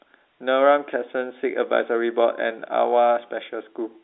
Neram Crescent Sikh Advisory Board and AWWA Special School